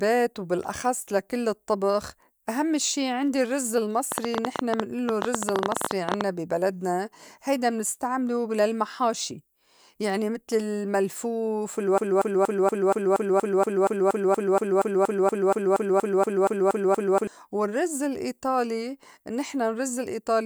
بالبيت وبالأخص لكل الطّبخ: أهمّ شي عندي الرّز المصري نحن منئلّو الرّز المصري عنّا بي بلدنا هيدا منستعملو للمحاشي يعني متل الملفوف، الورق والرّز الإيطالي نحن الرّز الإيطالي